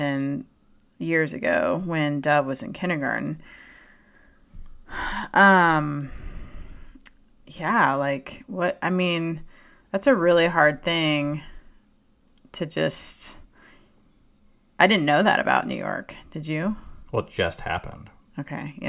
years ago when dove was in kindergarten um yeah, like what I mean, that's a really hard thing to just I didn't know that about New York. Did you? Well, it just happened. Okay,